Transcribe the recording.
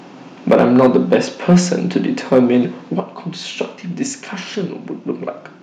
but I am not the best person to determine what constructive discussion would look like